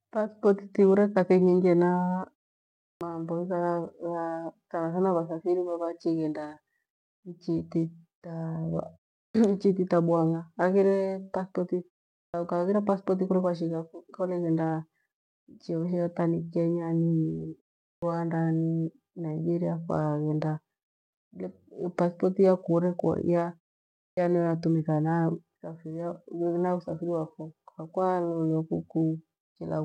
Pathpoti tiure kathi nyingihena mambo igha ghaa thanathana wathafili iva wachighenda nchi ti ta bwang'a maghire pathpoti ukasashigha kole ighenda nchi yoyote hata ni kenya ni nigeria kwa ghenda, pathpoti iya kuura ya niyo yatumika hena uthafiri. Wafo kwa kwalolewa ku kuchilagwa